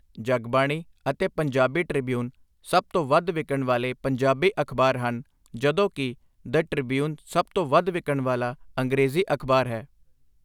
ਜਗਬਾਣੀ ਅਤੇ ਪੰਜਾਬੀ ਟ੍ਰਿਬਿਊਨ ਸਭ ਤੋਂ ਵੱਧ ਵਿਕਣ ਵਾਲੇ ਪੰਜਾਬੀ ਅਖ਼ਬਾਰ ਹਨ, ਜਦੋਂ ਕਿ ਦਿ ਟ੍ਰਿਬਿਊਨ ਸਭ ਤੋਂ ਵੱਧ ਵਿਕਣ ਵਾਲਾ ਅੰਗਰੇਜ਼ੀ ਅਖ਼ਬਾਰ ਹੈ।